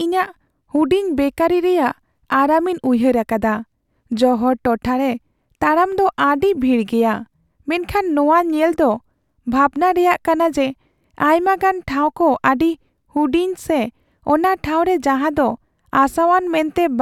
ᱤᱧᱟᱹᱜ ᱦᱩᱰᱤᱧ ᱵᱮᱠᱟᱨᱤ ᱨᱮᱭᱟᱜ ᱟᱨᱟᱢᱤᱧ ᱩᱭᱦᱟᱹᱨ ᱟᱠᱟᱫᱟ, ᱡᱚᱦᱚᱲ ᱴᱚᱴᱷᱟᱨᱮ ᱛᱟᱲᱟᱢ ᱫᱚ ᱟᱹᱰᱤ ᱵᱷᱤᱲ ᱜᱮᱭᱟ, ᱢᱮᱱᱠᱷᱟᱱ ᱱᱚᱶᱟ ᱧᱮᱞ ᱫᱚ ᱵᱷᱟᱵᱷᱱᱟ ᱨᱮᱭᱟᱜ ᱠᱟᱱᱟ ᱡᱮ ᱟᱭᱢᱟᱜᱟᱱ ᱴᱷᱟᱶ ᱠᱚ ᱟᱹᱰᱤ ᱦᱩᱰᱤᱧ ᱥᱮ ᱚᱱᱟ ᱴᱷᱟᱶᱠᱚ ᱨᱮ ᱡᱟᱦᱟᱸ ᱫᱚ ᱟᱥᱟᱣᱟᱱ ᱢᱮᱱᱛᱮ